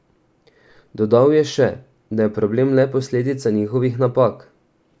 Dodal je še da je problem le posledica njihovih napak.